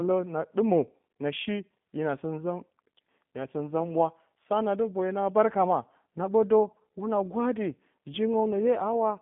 gəkɨlə na ɗɨmə, na shi hina sɨ nza a, mw mya sɨ nza mwa saa nadɨ boyo na barak ma na ɓə də hwuna gwaadi, jingəwnə, hye, aa